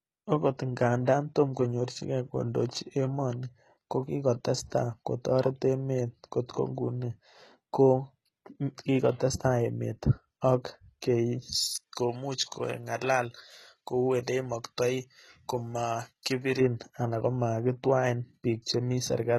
akot ingandan tom konyorjigee kondoji emonii kokikotesta kotoret emet kot ko iguni ko kikotestai emet ak kemuch kengalal kou ole imogtoi komokipirin anan komakitwai bik chemii sirkali,